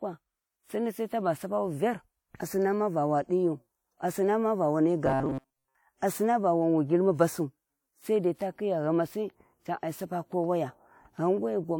sinni sai taba sapawu vgar a sinna ma va wa diyi asinama va wani garu a sinna ma vawu wanwa girmu basiu saidai ta khiya ghamasi can ai sapa ko waya ghau wee ghan